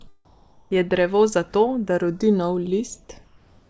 Je drevo zato, da rodi nov list?